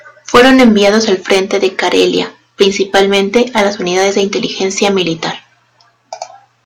Fueron enviados al frente de Carelia, principalmente a las unidades de inteligencia militar.